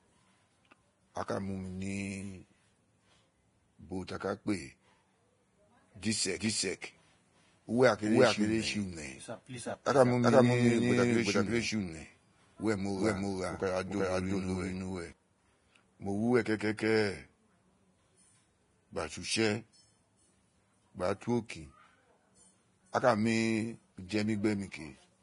a ka mu mi ni ubo ti a ka kpe d uwe a kete tse une a ka mu mi ni ubo ti a kele tse une uwe mo gha mo ka da daa olori nu we mo wu we ke ke ke gba tse utse gba to oke a ka mi ujemi gbemi ke